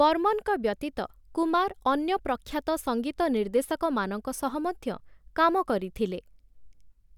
ବର୍ମନ୍‌‌ଙ୍କ ବ୍ୟତୀତ କୁମାର ଅନ୍ୟ ପ୍ରଖ୍ୟାତ ସଙ୍ଗୀତ ନିର୍ଦ୍ଦେଶକମାନଙ୍କ ସହ ମଧ୍ୟ କାମ କରିଥିଲେ ।